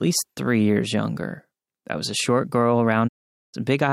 least three years younger. I was a short girl, round big